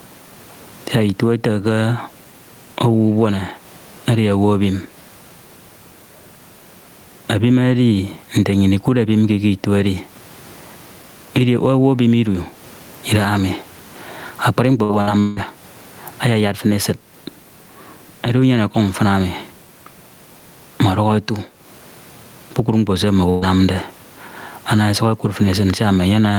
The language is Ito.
siak itu ete ke owu ubuene edi owu ebim, ebim edi nte nnyin ikuhde ebim k’iko ttu edi, owu ebim idu idahaemi, akpri mkpo owu anamde, ayayad fin esid edi unyene ọkuk mfin emi ọmọduk otu kpukpru mkpo se mm’owu anamde ana esuk ekud fin esin siak mmenyene